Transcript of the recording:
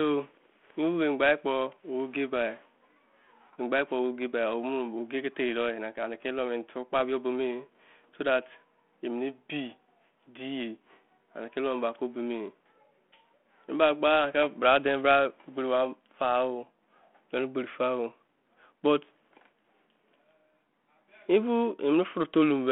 kde-o-gba kpo oge bai. oge ke jein don mi. so that emene ebi-di-e ene ke wene bra the doo bo-me. egberi gne misin bra den ba faghe pelede gberi fai. because emene sei kpo sei ya. hishest